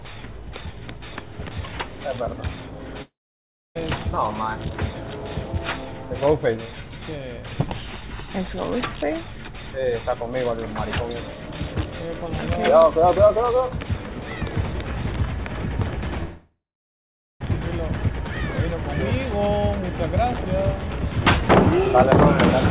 Es verdad. No, man. Es GoFace. Sí. ¿Es Face? Sí, está conmigo el maricón. Cuidado, cuidado, cuidado, cuidado. gracias.